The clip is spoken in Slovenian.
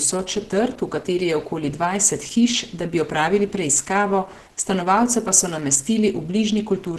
vso četrt, v kateri je okoli dvajset hiš, da bi opravili preiskavo, stanovalce pa so namestili v bližnji kulturni